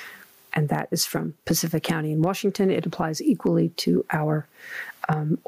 And that is from Pacific County in Washington. It applies equally to our um,